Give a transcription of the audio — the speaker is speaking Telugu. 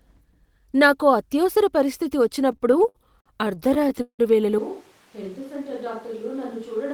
నాకో అత్యవసర పరిస్థితి వచ్చినప్పుడు అర్ధరాత్రి వేళలో హెల్త్ సెంటర్ డాక్టర్లు నన్ను